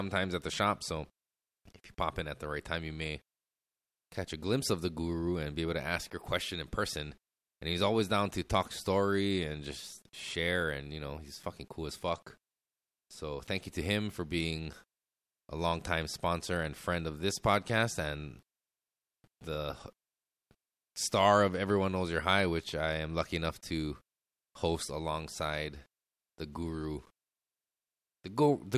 sometimes at the shop. So if you pop in at the right time, you may catch a glimpse of the guru and be able to ask your question in person. And he's always down to talk story and just share. And, you know, he's fucking cool as fuck. So thank you to him for being a longtime sponsor and friend of this podcast and the star of Everyone Knows You're High, which I am lucky enough to host alongside the guru, the go, the